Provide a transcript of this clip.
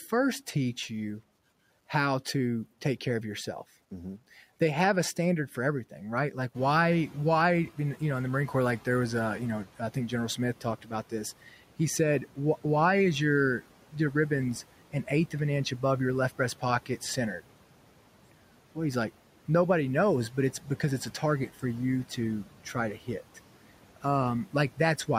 first teach you how to take care of yourself. Mm-hmm. They have a standard for everything, right? Like why why you know in the Marine Corps like there was a you know I think General Smith talked about this. He said why is your your ribbons an eighth of an inch above your left breast pocket centered? Well, he's like nobody knows, but it's because it's a target for you to try to hit. Um, like that's why.